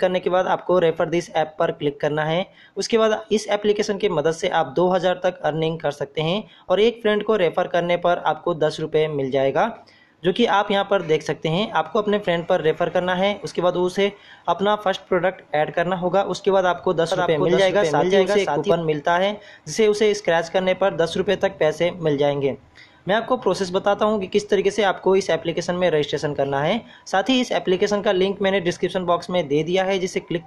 करने के बाद आपको रेफर दिस ऐप पर क्लिक करना है उसके बाद इस एप्लीकेशन की मदद से आप 2000 तक अर्निंग कर सकते हैं और एक फ्रेंड को रेफ़र करने पर आपको दस रुपये मिल जाएगा जो कि आप यहाँ पर देख सकते हैं आपको अपने फ्रेंड पर रेफ़र करना है उसके बाद उसे अपना फर्स्ट प्रोडक्ट ऐड करना होगा उसके बाद आपको दस रुपये मिल जाएगा साथ ही उसे एक कूपन मिलता है जिसे उसे स्क्रैच करने पर दस रुपये तक पैसे मिल जाएंगे मैं आपको प्रोसेस बताता हूँ कि किस तरीके से आपको इस एप्लीकेशन में रजिस्ट्रेशन करना है साथ ही इस एप्लीकेशन का लिंक मैंने डिस्क्रिप्शन बॉक्स में दे दिया है जिसे क्लिक